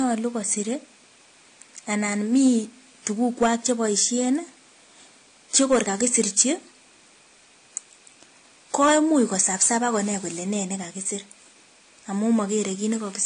nyalu kosire anan mi tuguk Kwak chebaishen yekor kakisir hi koimuche kosabsab akoger Kole ne nekakisir amun makere kit nikakisirchi